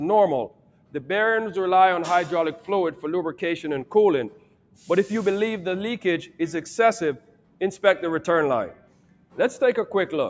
normal. The bearings rely on hydraulic fluid for lubrication and cooling. But if you believe the leakage is excessive, inspect the return line. Let's take a quick look.